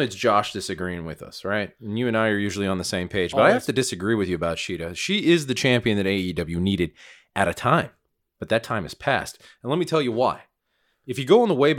it's Josh disagreeing with us, right? And you and I are usually on the same page, but I have to disagree with you about Shida. She is the champion that AEW needed at a time, but that time has passed, and let me tell you why. If you go on the Wayback